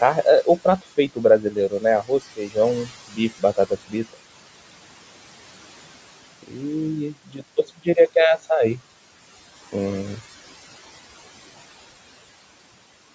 car- é, o prato feito brasileiro, né? Arroz, feijão, bife, batata frita. E de todos eu diria que é açaí. Hum,